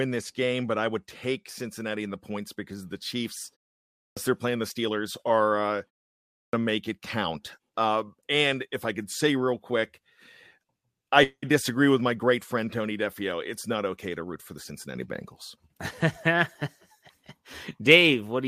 win this game, but I would take Cincinnati in the points because the Chiefs, they're playing the Steelers, are uh, to make it count. Uh, and if I could say real quick, I disagree with my great friend Tony Defeo. It's not okay to root for the Cincinnati Bengals. Dave, what do